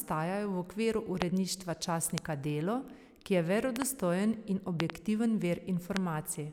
nastajajo v okviru uredništva časnika Delo, ki je verodostojen in objektiven vir informacij.